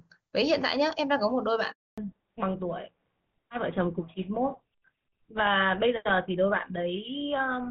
với hiện tại nhá em đang có một đôi bạn thân bằng tuổi hai vợ chồng cùng chín mốt và bây giờ thì đôi bạn đấy um,